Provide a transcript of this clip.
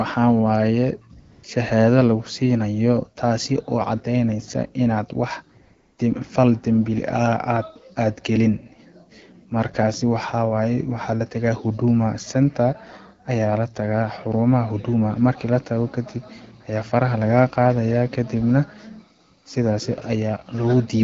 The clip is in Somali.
waxaa waaye shahaada lagu sinaayo taasi oo cadeyneysa inaad wax fal dambi aad galin ,markaasi waxaa waaye waxaa la tagaa huduma centre ayaa la tagaa xaruumaha huduma marki la tago kadib ayaa faraha lagaa qaadaya kadibna sidaasi ayaa laguu